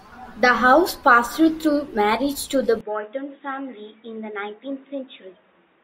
The house passed through marriage to the Boyton family in the nineteenth century.